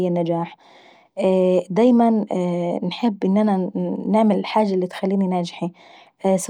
النجاح. دايما انحب نعمل الحاجة اللي تخليني ناجحي، سواء